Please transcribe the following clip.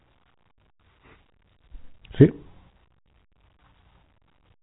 Sí,